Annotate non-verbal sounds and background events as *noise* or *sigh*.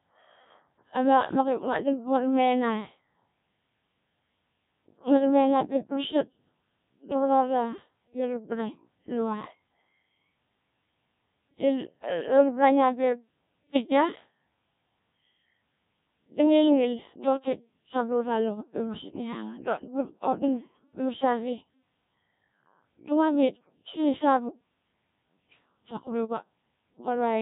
Ama Ama qip ngat dan ba ngra men a ngra mena be prlsat daqurlura i ura brlain lura de *hesitation* ura brlaina bep bingia da ngilngil dut it savrura luqup i vrlsat na yanga dut dan ba msari da ngua mit be saqi savuk da qurli gua ruvaqi